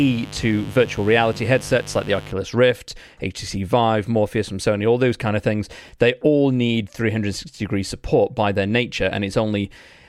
key to virtual reality headsets like the Oculus Rift, HTC Vive, Morpheus from Sony, all those kind of things. They all need 360 degree support by their nature, and it's only